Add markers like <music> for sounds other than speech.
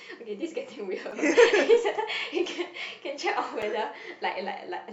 okay this getting weird but <laughs> can check on whether like like like